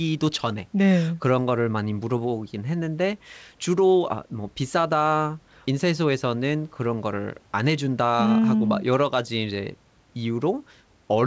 전에 네. 그런 거를 많이 물어보긴 했는데 주로 아, 뭐 비싸다 인쇄소에서는 그런 거를 안 해준다 음. 하고 막 여러 가지 이제 이유로 어려,